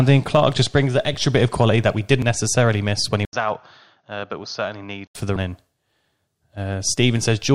Clark just brings the extra bit of quality that we didn't necessarily miss when he was out, uh, but will certainly need for the running. Uh, Steven says